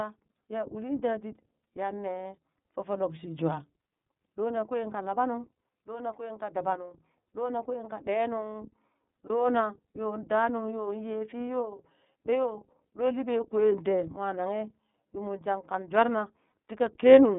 ya ulin dadit yanee fofolok shii jwaa, loo na kwee ka laɓanung loo na kwee ka dabanung loo na kwee ka ɗee nung loona, yoon daa nung yoon yee fii yoo, ɓee yoo loo liɓee kween dee, mwa nanghe yuu mungjan kan jware ti ka kenung